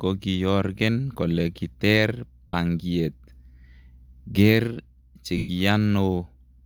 kokiyorgen kole kiter pangiet, ger chekiyan oo.